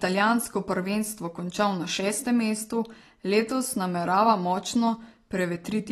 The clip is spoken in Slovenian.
italijansko prvenstvo končal na šestem mestu, letos namerava močno prevetriti